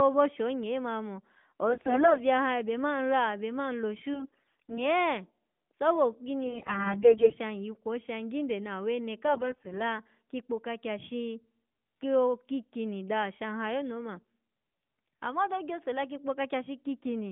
kobobo oho nye mani omo osola obi ya ha, ebe man ra, ebe man loshu, nye sobo kini aha gege sham yiyi kwo shan gyinde ni awene ka ba sola kikpokakyashi ko-kikyini daha shan ha yo ni oma amma odo sola kikpo kakyashi kikyini,